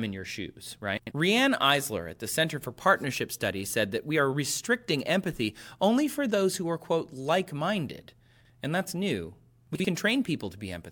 in your shoes, right? Riane Eisler at the Center for Partnership Studies said that we are restricting empathy only for those who are, quote, like minded. And that's new. We can train people to be